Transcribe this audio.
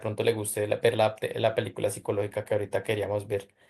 pronto le guste la- ver la, te- la película psicológica que ahorita queríamos ver.